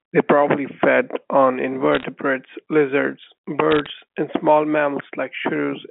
They probably fed on invertebrates, lizards, birds, and smaller mammals like shrews